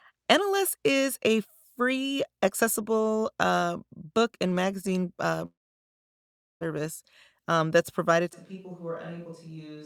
NLS is a free, accessible uh, book and magazine uh, service um, that's provided to people who are unable to use